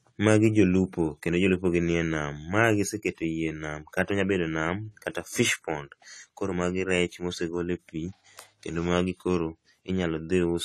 Magi jolupo kendo jolupo gi nie nam. Ma giseketo yie e nam kata onya bedo nam kata fish pond. Koro magi rech mosegol e pii kendo magi koro inyalo dhi